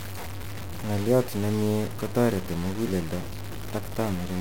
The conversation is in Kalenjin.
Ngaliot nemie kotoreti muguleldo ak tamirmiriet